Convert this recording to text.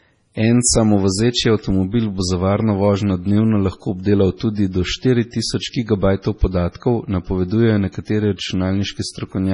En samovozeči avtomobil bo za varno vožnjo dnevno lahko obdelal tudi do štiri tisoč gigabajtov podatkov, napovedujejo nekateri računalniški strokovnjaki.